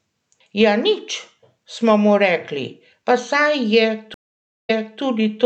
Ja nič, smo mu rekli, pa saj je tudi